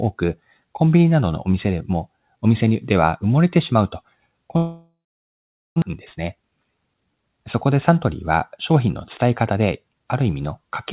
多く、コンビニなどのお店でも、お店では埋もれてしまうと、こんですね。そこでサントリーは商品の伝え方で、ある意味の賭